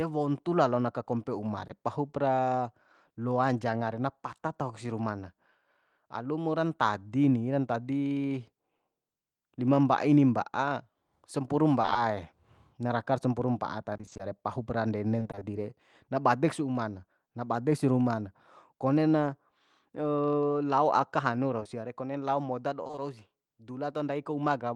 wontu lalon aka kompe uma re pahupara loan janga re na pata tahok si ruma na alumu ran ntadi ni ra ntadi lima mba'a ini mba'a sampurum ba'aee na rakar sampuru mba'a ntadi sia re pahup ra ndede ntadi re na badek si uma na na badek si ruma na konena lao aka hanu rau sia re konen lao moda do'o rau si dula taho ndai ka uma ka